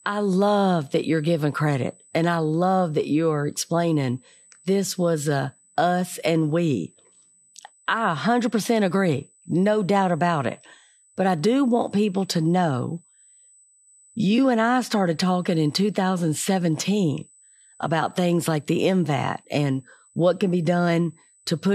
I love that you're giving credit and I love that you're explaining this was a us and we. I 100% agree, no doubt about it. But I do want people to know you and I started talking in 2017 about things like the M-Vac and what can be done to push